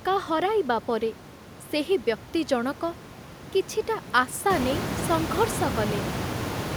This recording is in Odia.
ହରାଇବା ପରେ, ସେହି ବ୍ୟକ୍ତି ଜଣକ କିଛିଟା ଆଶା ନେଇ ସଂଘର୍ଷ କଲେ।